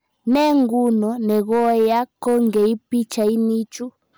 Ne nguno ne koyaak kongeiip pichainichu